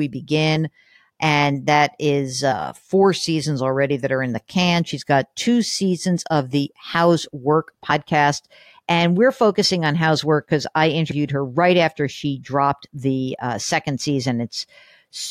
Begin? And that is uh, four seasons already that are in the can. She's got two seasons of the How's Work podcast. And we're focusing on How's Work because I interviewed her right after she dropped the uh, second season. It's